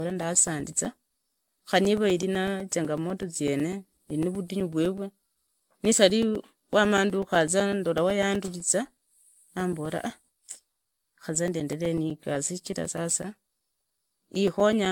ndasandiza khani niva si na chunganiote ziene ivi na rudinyu vwerwe ntari, wamandukaza ndonaa wayunduriza, mambora reka za ndendelee nigasi ikhonyanga